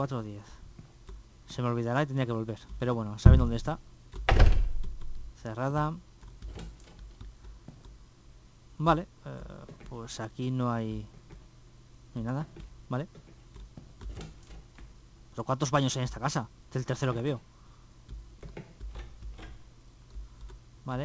11410. Se me olvidará y tendría que volver. Pero bueno, saben dónde está. Cerrada. Vale, eh, pues aquí no hay... No hay nada, vale. ¿Pero cuántos baños hay en esta casa? Este es el tercero que veo. Vale,